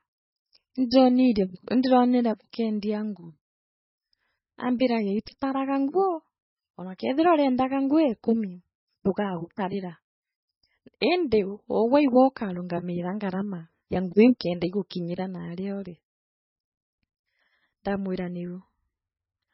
indirunirue indirunere bukienda nguu, ambira ii itutaraga nguu ona keethira urienda nguu ikumi tugagutarira. Indi u ugwe igwe ukarungamira ngarama ya nguo iu kenda igukinyira naaria uri, ndaamwira niu